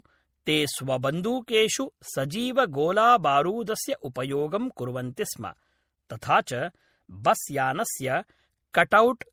ते स्वबन्दूकेषु सजीवगोलाबारूदस्य उपयोगं कुर्वन्ति स्म, तथा च बसयानस्य कटआउट्